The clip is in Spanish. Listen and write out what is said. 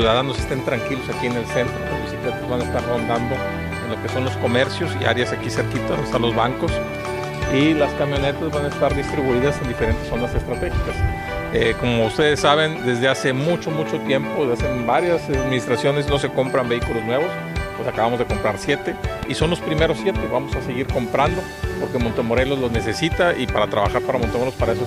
ciudadanos estén tranquilos aquí en el centro. Las bicicletas van a estar rondando en lo que son los comercios y áreas aquí cerquita donde están los bancos y las camionetas van a estar distribuidas en diferentes zonas estratégicas. Eh, como ustedes saben, desde hace mucho, mucho tiempo, desde hace varias administraciones no se compran vehículos nuevos, pues acabamos de comprar siete y son los primeros siete, vamos a seguir comprando porque Montemorelos los necesita y para trabajar para Montemorelos para eso